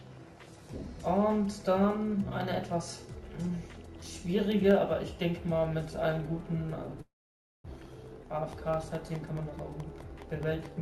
Und dann eine etwas hm, schwierige, aber ich denke mal mit einem guten äh, AFK-Set-Team kann man das auch bewältigen.